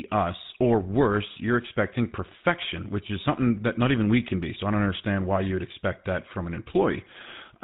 us, or worse, you're expecting perfection, which is something that not even we can be. So I don't understand why you would expect that from an employee. Uh,